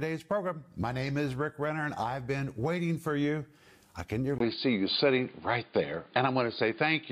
today's program. My name is Rick Renner, and I've been waiting for you. I can nearly see you sitting right there. And I want to say thank